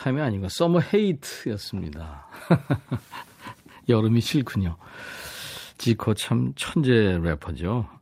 아니고 서머 헤이트였습니다. 여름이 싫군요. 지코 참 천재 래퍼죠.